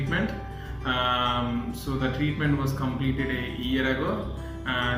treatment um, so the treatment was completed a year ago and